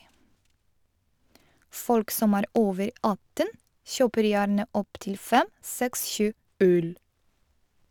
Folk som er over atten, kjøper gjerne opptil fem, seks, sju øl.